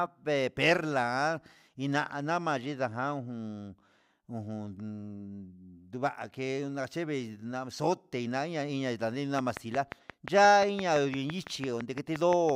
ve'e perla ja iná nama ninajan jun ujun va'a ke nacheve nama zote naya iña nani nama tixla ya'a iña'a ndindichi nakuu tindó